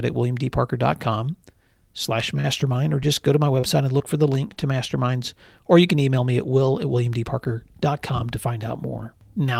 at williamdparker.com slash mastermind, or just go to my website and look for the link to masterminds, or you can email me at will at williamdparker.com to find out more. Now